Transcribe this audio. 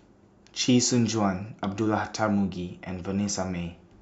Chee Soon Juan Abdullah Tarmugi and Vanessa Mae